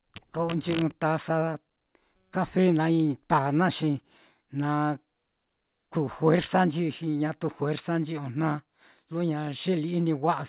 Ko'onchi ɨ́ɨ́n taza cafe naá i'i paan naá xi na kuu fuerza nchi, xi ñatu fuerza nchi ojna lo ña yeli-ini wa'aso.